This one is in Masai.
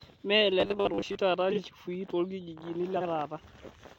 Mmeletipat oshi taata lchifui toolkijijini letaata